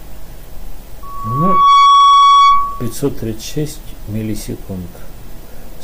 Ну, 536 миллисекунд.